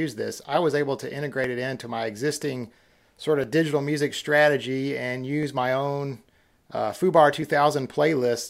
use this. I was able to integrate it into my existing sort of digital music strategy and use my own uh, foobar 2000 playlists